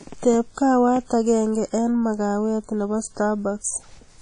teeb kawaat agenge en magawet nebo starbucks